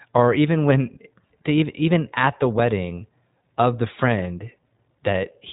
or even when they even at the wedding of the friend that he